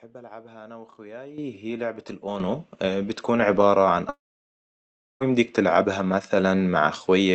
أحب العبها أنا وأخوياي هي لعبة الاونو بتكون عبارة عن ويمديك تلعبها مثلاً مع خويك